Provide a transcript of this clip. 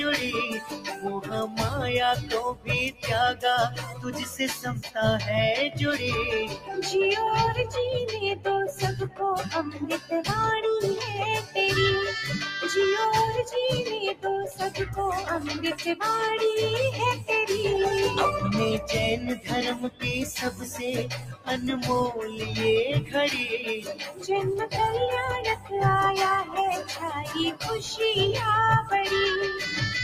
जुड़ी मोह माया को भी त्यागा तुझसे समता है जुड़ी दो सबको है दो सबको है जैन धर्म की सबसे अनमोल ये घड़ी